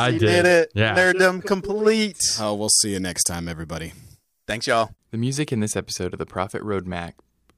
I did. did. it. Yeah. Nerddom complete. Oh, we'll see you next time, everybody. Thanks, y'all. The music in this episode of The Profit Roadmap